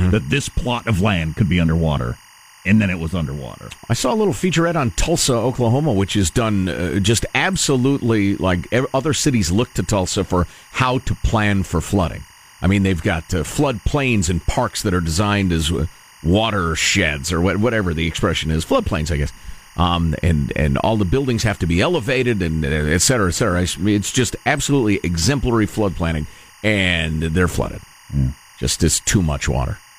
that this plot of land could be underwater and then it was underwater. I saw a little featurette on Tulsa, Oklahoma, which is done uh, just absolutely like other cities look to Tulsa for how to plan for flooding. I mean, they've got uh, flood plains and parks that are designed as uh, watersheds or whatever the expression is, Flood plains, I guess. Um, and and all the buildings have to be elevated and uh, et cetera, et cetera. It's just absolutely exemplary flood planning, and they're flooded. Yeah. Just it's too much water,